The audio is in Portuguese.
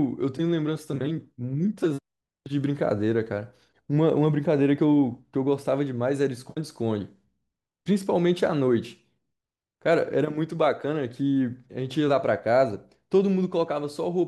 eu tenho lembranças também muitas de brincadeira, cara. Uma, uma brincadeira que eu, que eu gostava demais era esconde-esconde, principalmente à noite. Cara, era muito bacana que a gente ia lá pra casa, todo mundo colocava só roupa